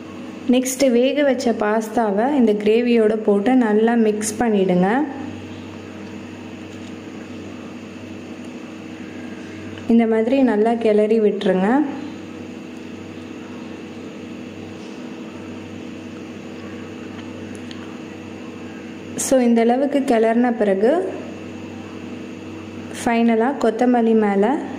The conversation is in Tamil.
நெக்ஸ்ட்டு வேக வச்ச பாஸ்தாவை இந்த கிரேவியோடு போட்டு நல்லா மிக்ஸ் பண்ணிவிடுங்க இந்த மாதிரி நல்லா கிளறி விட்டுருங்க ஸோ இந்த அளவுக்கு கிளறின பிறகு ஃபைனலாக கொத்தமல்லி மேலே